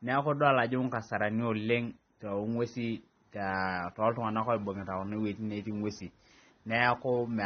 neaku idol ajo inkasarani toltunganak oibungita ewoi natii ng'wesi neaku